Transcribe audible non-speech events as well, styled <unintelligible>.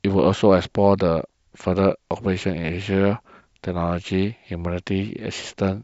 it will also explore further cooperation in <unintelligible> Technology <unintelligible> assistance